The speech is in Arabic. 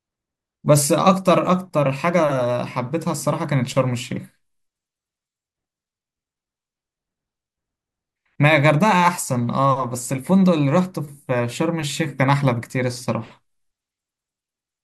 بس أكتر أكتر حاجة حبيتها الصراحة كانت شرم الشيخ ما الغردقة أحسن أه بس الفندق اللي روحته في شرم الشيخ كان أحلى بكتير الصراحة